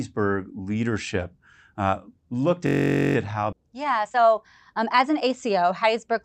Hattiesburg leadership uh, looked at how Yeah, so um, as an ACO, Hattiesburg